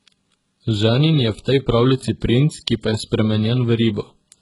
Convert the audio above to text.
Ženin je v tej pravljici princ, ki pa je spremenjen v ribo.